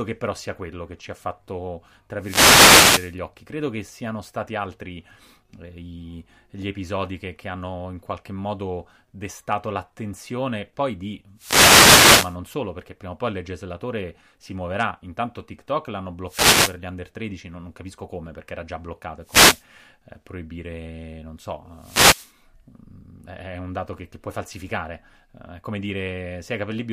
che però sia quello che ci ha fatto, tra virgolette, un po' aprire gli occhi. Credo che siano stati altri eh, i, gli episodi che, che, hanno in qualche modo destato l'attenzione poi di, sì, di, Apple, ma non solo, perché prima o poi il legislatore si muoverà. Intanto TikTok l'hanno bloccato per gli under 13, non, non capisco come, perché era già bloccato, è come eh, proibire, non so... Uh, Mm, è un dato che, che puoi falsificare. Eh, è come dire, se hai capelli